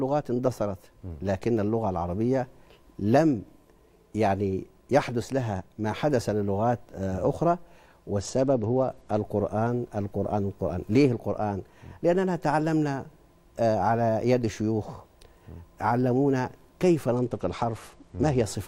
اللغات اندثرت لكن اللغة العربية لم يعني يحدث لها ما حدث للغات آه، أخرى والسبب هو القرآن القرآن القرآن ليه القرآن؟ لأننا تعلمنا آه، على يد شيوخ علمونا كيف ننطق الحرف ما هي صفات